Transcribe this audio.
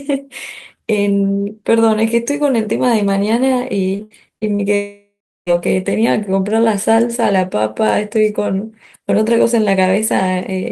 En, perdón, es que estoy con el tema de mañana y, y me quedé que tenía que comprar la salsa, la papa, estoy con, con otra cosa en la cabeza, eh,